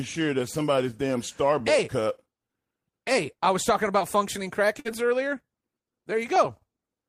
sure that somebody's damn Starbucks hey, cup. Hey, I was talking about functioning crackheads earlier. There you go.